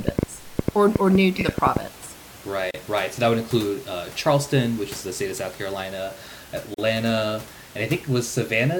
or, or new to the province. Right, right. So that would include uh, Charleston, which is the state of South Carolina, Atlanta, and I think was Savannah